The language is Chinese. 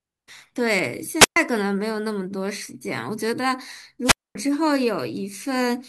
对，现在可能没有那么多时间。我觉得，如之后有一份